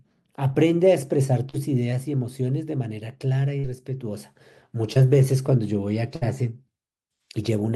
Aprende a expresar tus ideas y emociones de manera clara y respetuosa. Muchas veces cuando yo voy a clase y llevo una